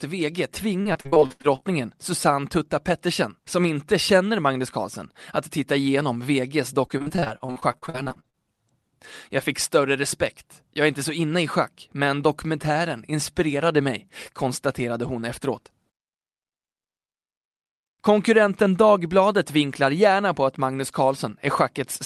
VG tvingat golfdrottningen Susanne Tutta Pettersen, som inte känner Magnus Carlsen, att titta igenom VGs dokumentär om schackstjärnan. Jag fick större respekt. Jag är inte så inne i schack, men dokumentären inspirerade mig, konstaterade hon efteråt. Konkurrenten Dagbladet vinklar gärna på att Magnus Carlsen är schackets